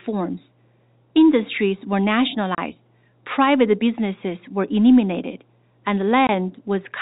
reforms. Industries were nationalized, private businesses were eliminated, and land was